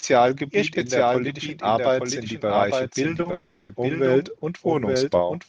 Ihr Spezialgebiet in der politischen Arbeit sind die Bereiche Bildung, Umwelt und Wohnungsbau.